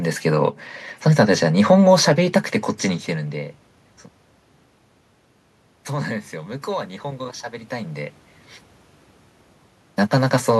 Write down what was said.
ですけど、その人たちは日本語を喋りたくてこっちに来てるんで、そそうなんですよ。向こうは日本語が喋りたいんで、なかなか